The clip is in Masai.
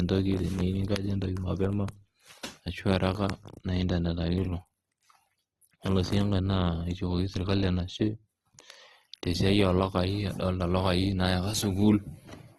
entoki teniu ninkaja entoki mapema ashu araka naa internet ake ilo yiolo sii enkae naa kishukoki sirkali enashe tesiai olokai adolta ilokai naa oyaka sukuul